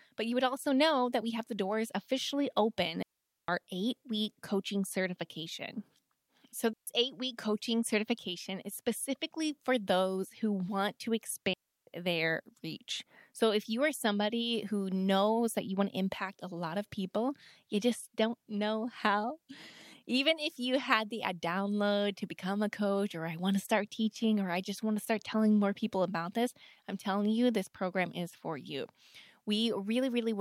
But you would also know that we have the doors officially open our eight week coaching certification. So, this eight week coaching certification is specifically for those who want to expand their reach. So, if you are somebody who knows that you want to impact a lot of people, you just don't know how, even if you had the uh, download to become a coach, or I want to start teaching, or I just want to start telling more people about this, I'm telling you, this program is for you we really, really would